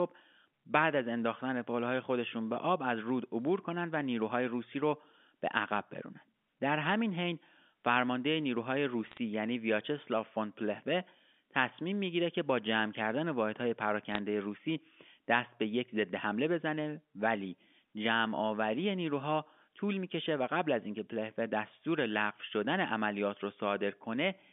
بعد از انداختن پالهای خودشون به آب از رود عبور کنند و نیروهای روسی رو به عقب برونن. در همین حین فرمانده نیروهای روسی یعنی ویاچسلاو فون پلهوه تصمیم میگیره که با جمع کردن واحدهای پراکنده روسی دست به یک ضد حمله بزنه ولی جمع آوری نیروها طول میکشه و قبل از اینکه پلهوه دستور لغو شدن عملیات رو صادر کنه